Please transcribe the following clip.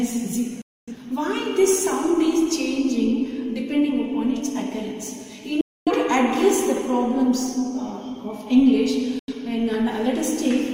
z. Why this sound is changing depending upon its occurrence. In to address the problems uh, of English, let us take